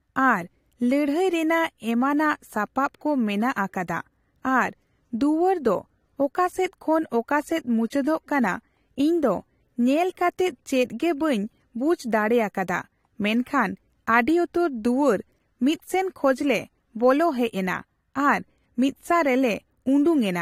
ᱟᱨ ᱞᱟᱹᱲᱦᱟᱹᱭ ᱨᱮᱱᱟᱜ ᱮᱢᱟᱱᱟᱜ ᱥᱟᱯᱟᱵ ᱠᱩ ᱢᱮᱱᱟᱜ ᱟᱠᱟᱫᱟ ᱟᱨ ᱫᱩᱣᱟᱹᱨ ᱫᱚ ᱚᱠᱟᱥᱮᱫ ᱠᱷᱚᱱ ᱚᱠᱟᱥᱮᱫ ᱢᱩᱪᱟᱹᱛᱚᱜ ᱠᱟᱱᱟ ᱤᱧᱫᱚ ᱧᱮᱞ ᱠᱟᱛᱮᱫ ᱪᱮᱫᱜᱮ ᱵᱟᱹᱧ ᱵᱩᱡᱷ ᱫᱟᱲᱮᱭᱟ ᱠᱟᱫᱟ ᱢᱮᱱᱠᱷᱟᱱ ᱟᱹᱰᱤ ᱩᱛᱟᱹᱨ ᱫᱩᱣᱟᱹᱨ ᱢᱤᱫᱥᱮᱱ ᱠᱷᱚᱡᱞᱮ ᱵᱚᱞᱚ ᱦᱮᱡᱱᱟ ᱟᱨ ᱢᱤᱫᱥᱟ ᱨᱮᱞᱮ ᱩᱰᱩᱜ ᱮᱱᱟ